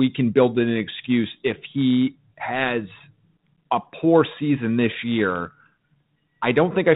can build in an excuse if he has a poor season this year. I don't think I